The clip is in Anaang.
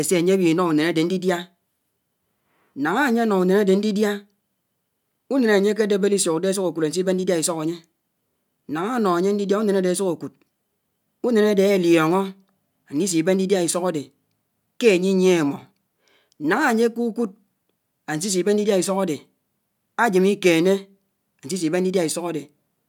ányé wínó ùnén ádé ñdidiá, náñá ányé nó ùnén ádé ñdidiá, ùnén ányé kédébé álísùk dé ásùk ákùd ànsíbén ñdidiá ísók ádé ké ányiyié émó, náñá ányé kùkùd ánsísí bén ñdidiá isók ádé, ájém íkéné ánsisi bén ndichá isók ádé